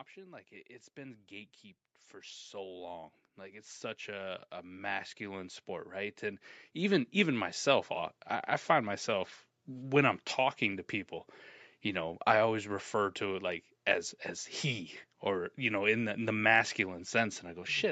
option. Like, it, has been gatekeep for so long. Like, it's such a, a masculine sport, right? And even even myself, uh, I, I find myself when I'm talking to people, you know, I always refer to it like as as he or you know in the, in the masculine sense, and I go, shit,